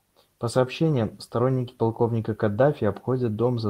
По сообщениям, сторонники полковника Каддафи обходят дом за